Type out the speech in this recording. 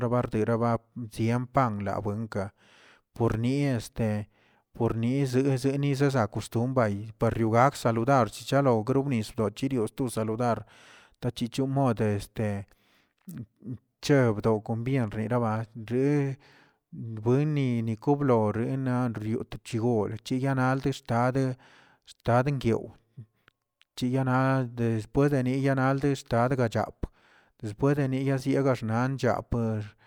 barderaba byen pan la buenka por ni este por ni ezenizəeze kostun bayi logak saludar shalo gogrnis wchirioꞌ sto saludar, tachichon modə este cheb kon biyen rniraba re bueni ni koblo wre rriotochigol, chi nald xtade xtade ngyow, chiyana de puede yi yanaldə tad gachap, despue deni yaziakbꞌ nan chaprə.